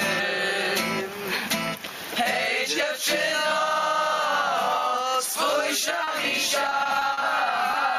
ty Hej dziewczyno, spójrz na misia